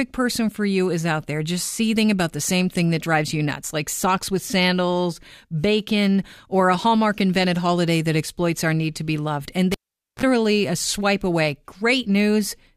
person for you is out there just seething about the same thing that drives you nuts, like socks with sandals, bacon, or a Hallmark invented holiday that exploits our need to be loved? And literally a swipe away. Great news.